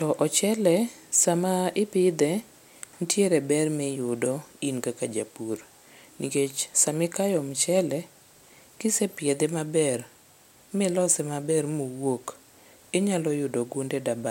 to ochele sama ipidhe ntiere ber miyudo in kaka japur nikech sama ikayo mchele kisepiedhe maber milose maber mowuok inyalo yudo ogunde dabal